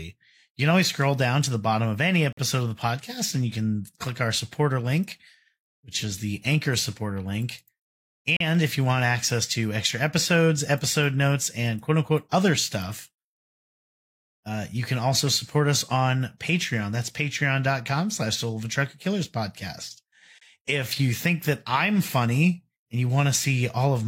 you can always scroll down to the bottom of any episode of the podcast and you can click our supporter link, which is the anchor supporter link. And if you want access to extra episodes, episode notes, and quote unquote other stuff, uh, you can also support us on Patreon. That's patreon.com slash soul of a trucker killers podcast. If you think that I'm funny and you want to see all of